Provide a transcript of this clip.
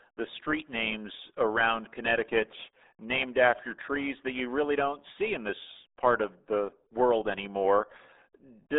the street names around Connecticut named after trees that you really don't see in this part of the world anymore.